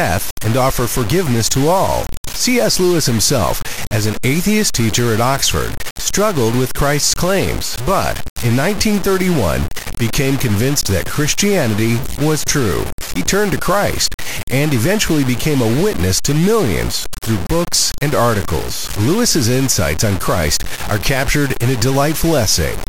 death and offer forgiveness to all. C.S. Lewis himself, as an atheist teacher at Oxford, struggled with Christ's claims, but in 1931 became convinced that Christianity was true. He turned to Christ and eventually became a witness to millions through books and articles. Lewis's insights on Christ are captured in a delightful essay,